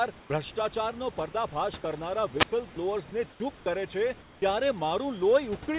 ભ્રષ્ટાચારનો પર્દાફાશ કરનારા વ્હિસલબ્લોઅર્સને ચૂપ કરે છે, ત્યારે મારું લોહી ઉકળી